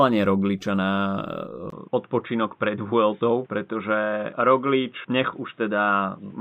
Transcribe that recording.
Rogliča na eh, odpočinok pred Vueltou, pretože Roglič, nech už teda